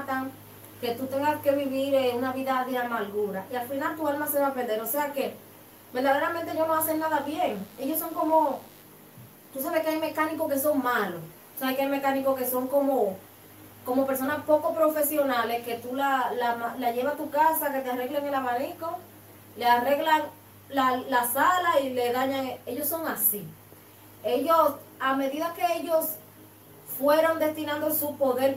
matan, que tú tengas que vivir una vida de amargura. Y al final tu alma se va a perder. O sea que verdaderamente ellos no hacen nada bien. Ellos son como, tú sabes que hay mecánicos que son malos. O sea, que hay mecánicos que son como, como personas poco profesionales, que tú la, la llevas a tu casa, que te arreglen el abanico le arreglan la, la sala y le dañan. Ellos son así. Ellos, a medida que ellos fueron destinando su poder